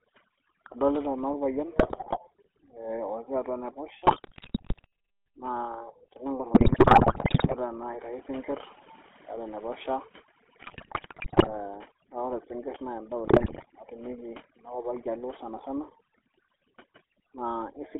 kadolita naa orpayian otii atua enaiposha naa teningorr oleng naa kegira naa aitayu isinkirr tiatua enaiposha naa ore isinkirr naa endaa oleng natumieki enakop oljaluo sana sana naa isidai